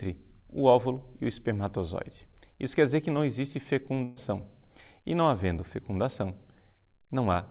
o óvulo e o espermatozoide. Isso quer dizer que não existe fecundação. E não havendo fecundação, não há